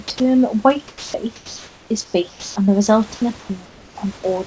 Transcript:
term "white space" is based on the resulting appearance on